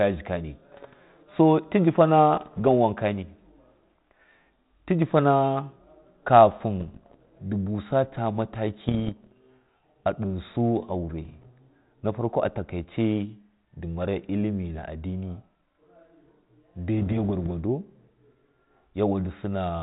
jika to tii jifana ganwankani tii jɨfana kafin ndɨ busa mataki ndinsu aurɚna farko atakaice ndɨmara illimi na addini dai dai kwarkwado yauwa ndidina